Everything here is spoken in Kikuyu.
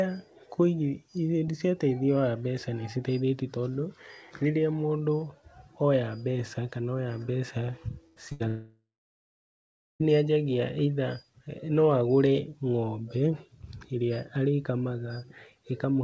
ũteithio wa mbeca nĩciteithĩtie tondũ rĩrĩa mũndũ oya mbeca, kana oya mbeca cia nĩ anjagia either no agũre ng'ombe, ĩrĩa arĩkamaga, ĩkamũhe